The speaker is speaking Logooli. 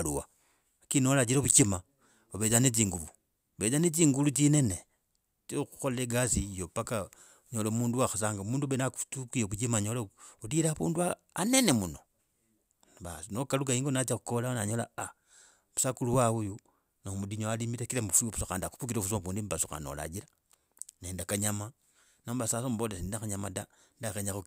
lakini nolajira vuchima, ovedza nezingufu, ovedza nezingulu zinene, dzyokola ekasi yiyo mpaka onyola mundu wakhasangala mundu uvere na akufutukie vuchima anyola udirre avundu anene muna baas nakalunga hongo, natsia kurora avola aah musakulu waa oyu, no mudinyu, alimre nakufukira vusuma vundi mumba kandi nolajira, nende kanyama, nomba sasa ombol kanyama da ndakenya